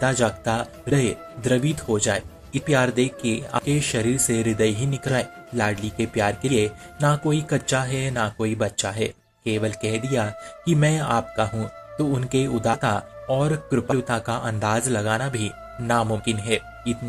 जागता हृदय द्रवित हो जाए इतना प्यार दे कि आपके शरीर से हृदय ही निकल जाए लाडली के प्यार के लिए ना कोई कच्चा है ना कोई बच्चा है केवल कह दिया कि मैं आपका हूँ तो उनके उदारता और कृपालुता का अंदाज लगाना भी नामुमकिन है इतनी